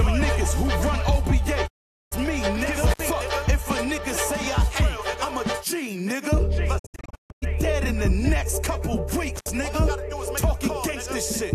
next couple weeks, nigga. Talking gangster shit.